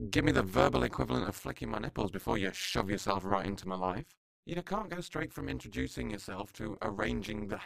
give me the verbal equivalent of flicking my nipples before you shove yourself right into my life. You can't go straight from introducing yourself to arranging the